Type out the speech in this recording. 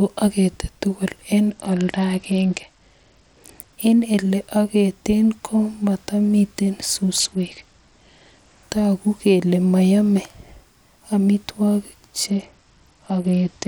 ko okete tukul en olda akeng'e, en elee oketen komotomiten suswek, tokuu kelee moyome omitwokik cheoketen.